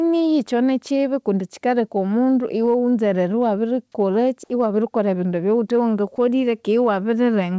ekyinigha ikyo nikyibi kundi kyikaleka omundu iwaghunzerera iwabirikolha ebindu ebyaghuthewangawkolire keghe iwabirilengwaku